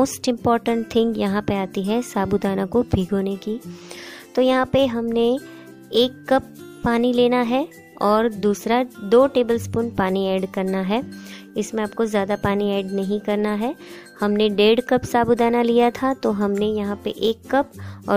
most important thing यहाँ पे आती है साबुदाना को भिगोने की तो यहाँ पे हमने एक कप पानी लेना है और दूसरा दो टेबलस्पून पानी ऐड करना है इसमें आपको ज़्यादा पानी ऐड नहीं करना है हमने डेढ़ कप साबुदाना लिया था तो हमने यहाँ पे एक कप और